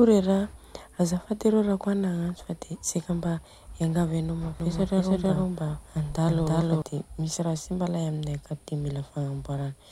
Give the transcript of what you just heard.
ara. Azafady arô rakôa nagnantso fa de seka iangavy anô mavesatra mba andalo arô fa demisy ra simba alay aminay akato de mila f- fagnamboara.